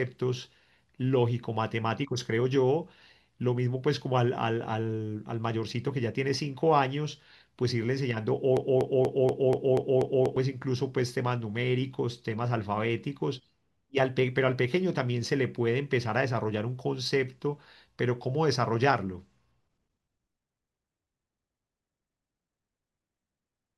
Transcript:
conceptos lógico-matemáticos, creo yo lo mismo pues como al, al, al, al mayorcito que ya tiene cinco años, pues irle enseñando obviamente pues incluso pues temas numéricos, temas alfabéticos. Y al pe- pero al pequeño también se le puede empezar a desarrollar un concepto, pero ¿cómo desarrollarlo?